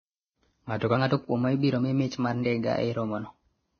ng'ato kang'ato kuomwa ibiro mii mich mar ndiga e romo no